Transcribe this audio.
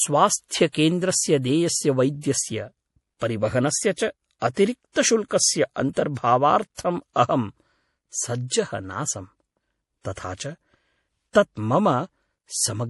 स्वास्थ्यकेन्द्रस्य देयस्य वैद्यस्य, परिवहनस्य च अतिरिक्तशुल्कस्य अन्तर्भावार्थम् अहं सज्जः नासम्, तथा च तत् मम